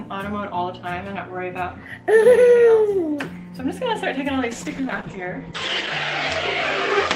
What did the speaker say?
in auto mode all the time and not worry about anything else. So I'm just gonna start taking all these stickers off here.